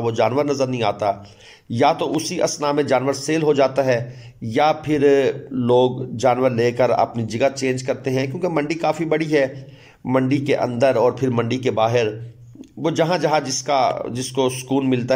वो जानवर नज़र नहीं आता या तो उसी असना में जानवर सेल हो जाता है या फिर लोग जानवर लेकर अपनी जगह चेंज करते हैं क्योंकि मंडी काफ़ी बड़ी है मंडी के अंदर और फिर मंडी के बाहर वो जहाँ जहाँ जिसका जिसको सुकून मिलता